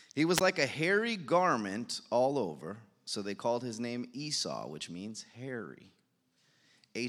He was like a hairy garment all over, so they called his name Esau, which means hairy. H